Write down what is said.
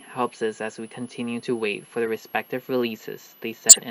helps us as we continue to wait for the respective releases they said in A